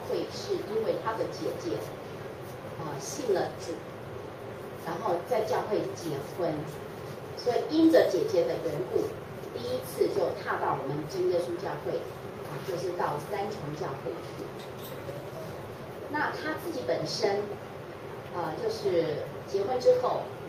会，是因为他的姐姐，呃，信了主。然后在教会结婚，所以因着姐姐的缘故，第一次就踏到我们金耶稣教会，啊，就是到三重教会去。那他自己本身，呃，就是结婚之后